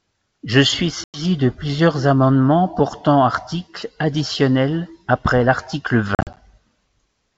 Je suis saisi de plusieurs amendements portant article additionnel après l’article vingt.